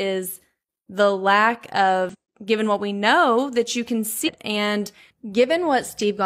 is the lack of given what we know that you can see it and given what Steve